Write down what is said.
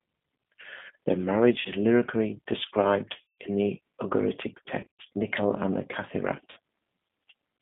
Their marriage is lyrically described in the Ugaritic text "Nikkal and the Kathirat".